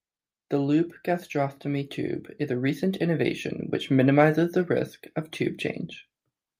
The loop-gastrostomy tube is a recent innovation which minimizes the risks of tube change.